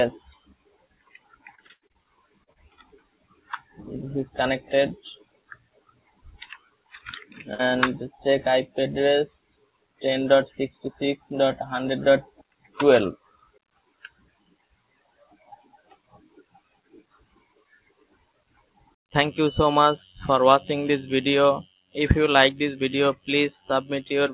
yes this is connected and check IP address 10.66.100.12 thank you so much for watching this video if you like this video please submit your